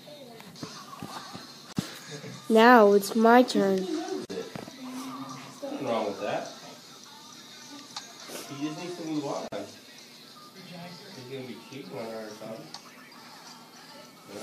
Now it's my turn. wrong with that. He just needs to move on. He's gonna be You know what